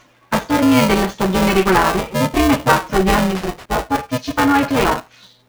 Al termine della stagione regolare, le prime quattro di ogni gruppo partecipano ai playoff.